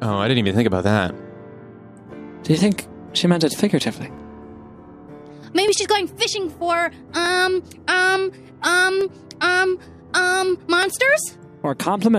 Oh, I didn't even think about that. Do you think she meant it figuratively? Maybe she's going fishing for, um, um, um, um, um, monsters? Or compliments.